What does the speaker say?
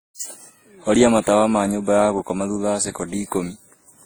horia matawa ma nyũmba ya gũkoma thutha wa sekondi ikũmi